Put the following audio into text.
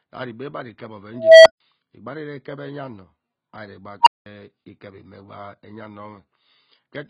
Ari ebe ebee ikep oven ngbe ari-iri kep enya ano ari iregba kee ekep mme enya ano we ke mket